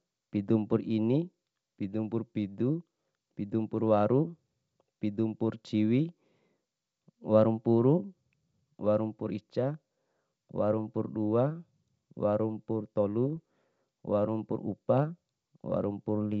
pidumpuru ini, pidumpuru pidu, pidumpuru waru, pidumpuru ciwi, warumpuru, warumpuru ica, warumpuru dua, warumpuru tolu, warumpuru upa, warumpuru